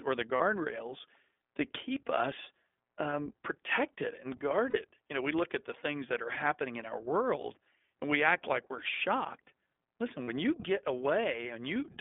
or the guardrails to keep us um, protected and guarded. You know, we look at the things that are happening in our world and we act like we're shocked. Listen, when you get away and you